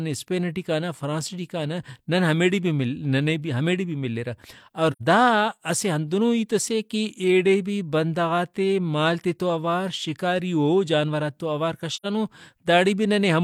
Spain T کانہ France T کانہ نن ہمیڑے بھی مل ننے بھی ہمیڑے بھی ملرہ اور دا اسہ ہندنو ہیت سے کہ ایڑے بھی بندغاتے مال تے تو اوار شکاریئو جانوراتو اوار کشانو داڑے بھی ننے ہمو